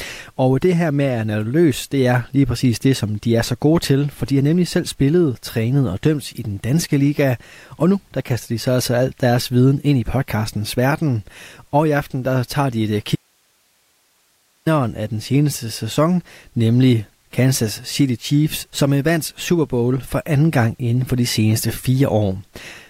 Og det her med at nørde løs, det er lige præcis det, som de er så gode til, for de har nemlig selv spillet, trænet og dømt i den danske liga. Og nu, der kaster de så altså alt deres viden ind i podcastens verden. Og i aften, der tager de et øh, kig vinderen af den seneste sæson, nemlig Kansas City Chiefs, som vandt Super Bowl for anden gang inden for de seneste fire år.